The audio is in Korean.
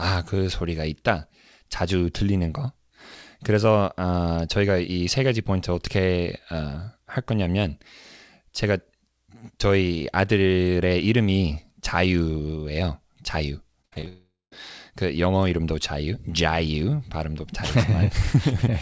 아 그 소리가 있다. 자주 들리는 거. 그래서 아, 저희가 이 세 가지 포인트 어떻게 아, 할 거냐면 제가 저희 아들의 이름이 자유예요. 자유, 자유라고. 그 영어 이름도 자유, 자유 발음도 다르지만.